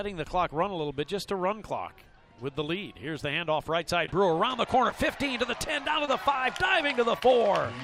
letting the clock run a little bit just a run clock with the lead. Here's the handoff right side. Brewer around the corner, 15 to the 10, down to the 5, diving to the 4.